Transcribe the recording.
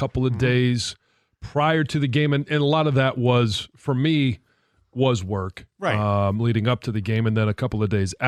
couple of mm-hmm. days prior to the game, and, and a lot of that was for me was work right um, leading up to the game and then a couple of days